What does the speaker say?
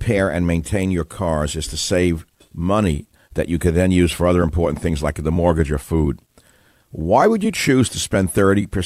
repair and maintain your cars is to save money that you could then use for other important things like the mortgage or food. Why would you choose to spend 30%, 50%,